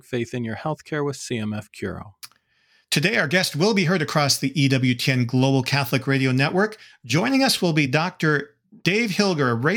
faith in your healthcare with CMF Curo. Today, our guest will be heard across the EWTN Global Catholic Radio Network. Joining us will be Dr. Dave Hilger, a